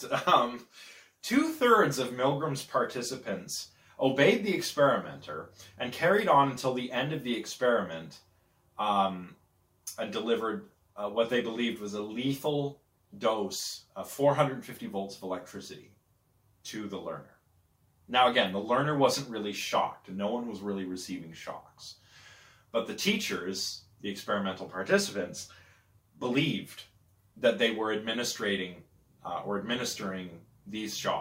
Um, two thirds of Milgram's participants obeyed the experimenter, and carried on until the end of the experiment um, and delivered uh, what they believed was a lethal dose of 450 volts of electricity to the learner. Now, again, the learner wasn't really shocked, and no one was really receiving shocks. But the teachers, the experimental participants, believed that they were administering uh, or administering these